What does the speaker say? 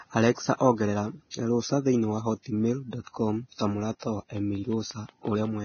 Alexa ongerera erosser thĩinĩ wa hotmail dot com ta mũrata wa Emily Rosser ũrĩa